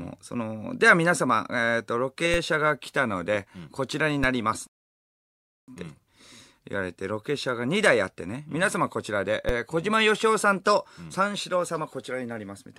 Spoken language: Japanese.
もそのでは皆様、えー、とロケ車が来たので、こちらになりますってって、言われて、ロケ車が2台あってね、皆様こちらで、えー、小島よしおさんと三四郎様こちらになります、みた